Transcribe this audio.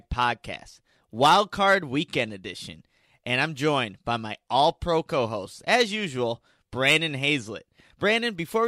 Podcast, Wild Card Weekend Edition. And I'm joined by my all pro co host, as usual, Brandon Hazlett. Brandon, before